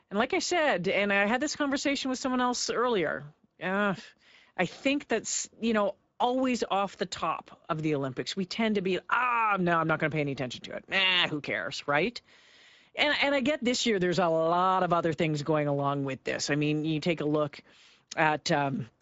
And like I said, and I had this conversation with someone else earlier, uh, I think that's, you know, always off the top of the Olympics. We tend to be, ah, no, I'm not going to pay any attention to it. Nah, who cares, right? and and I get this year there's a lot of other things going along with this. I mean, you take a look at. Um,